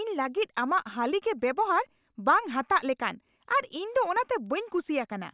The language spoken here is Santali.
ᱤᱧ ᱞᱟᱹᱜᱤᱫ ᱟᱢᱟᱜ ᱦᱟᱹᱞᱤ ᱜᱮ ᱵᱮᱣᱦᱟᱨ ᱵᱮᱝ ᱦᱟᱛᱟᱜ ᱞᱮᱠᱟᱱ ᱟᱨ ᱤᱧ ᱫᱚ ᱚᱱᱟᱛᱮ ᱵᱟᱹᱧ ᱠᱩᱥᱤᱭᱟᱠᱟᱱᱟ